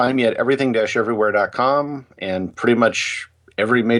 find me at everything everywhere.com and pretty much every major